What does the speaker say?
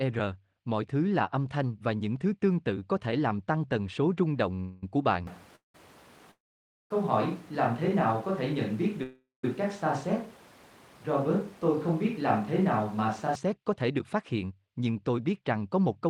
mọi thứ là âm thanh và những thứ tương tự có thể làm tăng tần số rung động của bạn, Câu hỏi, làm thế nào có thể nhận biết được các starset? Robert, tôi không biết làm thế nào mà starset có thể được phát hiện, nhưng tôi biết rằng có một